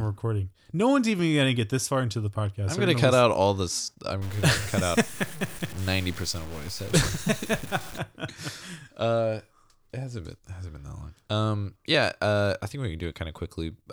uh, recording? No one's even going to get this far into the podcast. I'm going to cut out all this. I'm going to cut out ninety percent of what I said. uh, it hasn't been it hasn't been that long. Um, yeah. Uh, I think we can do it kind of quickly.